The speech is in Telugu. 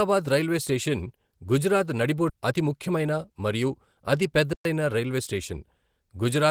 రైల్వే స్టేషన్ గుజరాత్ నడిబొడ్డున అతి ముఖ్యమైన మరియు అతిపెద్దదైన రైల్వే స్టేషన్ గుజరాత్